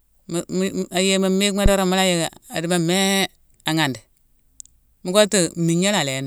m- m- ay- ayeye mu miyi ma dorong, mula yick adimo, aghandi, mo kottu mmigna la alinni.